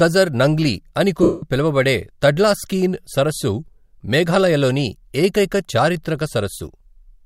సజర్ నంగ్లీ అని కూడా పిలువబడే తడ్లాస్కీన్ సరస్సు మేఘాలయలోని ఏకైక చారిత్రక సరస్సు.